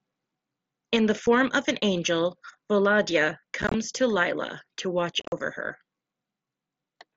In the form of an angel, Volodya comes to Lilya to watch over her.